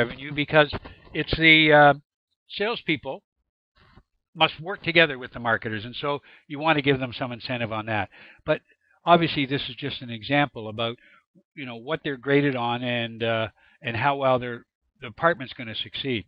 revenue because it's the uh, salespeople must work together with the marketers, and so you want to give them some incentive on that. But obviously, this is just an example about you know what they're graded on and uh, and how well their department's going to succeed.